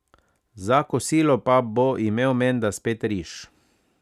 Za kosilo pa bo imel menda spet riž.